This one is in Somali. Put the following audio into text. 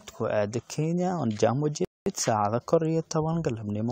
ku aado Kenya on jambo jet sacada kor iyo tawan galabnimo